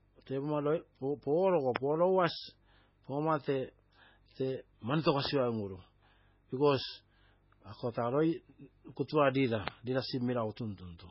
followers tee mani tokosigai un-ure because ako taa roi gutia leader, leadership merag tuntuntu,